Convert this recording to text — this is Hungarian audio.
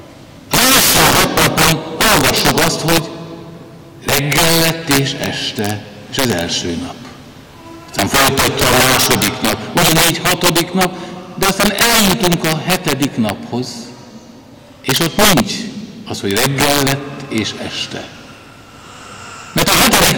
Az első hat napon olvassuk azt, hogy reggel lett és este, és az első nap. Aztán folytatja a második nap, ugyanígy hatodik nap, de aztán eljutunk a hetedik naphoz, és ott nincs az, hogy reggel lett és este. Mert a hetedik